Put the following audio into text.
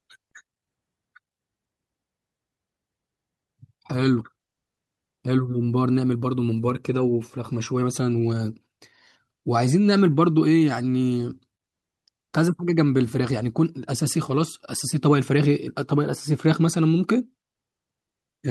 حلو حلو ممبار نعمل برضو ممبار كده وفراخ مشويه مثلا و... وعايزين نعمل برضو ايه يعني كنت عايز حاجه جنب الفراخ يعني يكون الاساسي خلاص اساسي طبق الفراخ الطبق الاساسي فراخ مثلا ممكن